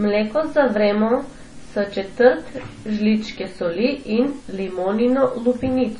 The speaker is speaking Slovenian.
Mleko zavremo s četrt žličke soli in limonino lupinico.